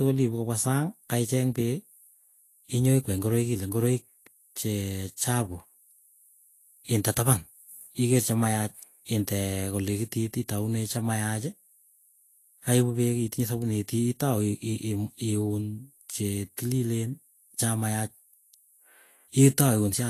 tukul iipu kopwa sang, kaicheng peek, inyoo ikwei ngoroik ile ngoroik che chapu, inde tapan iger chemayach inde kolekitit, itaunee itoune chemayachi. Aipu peek itinye sapunit itou iiun che tililen chamayach, itau iun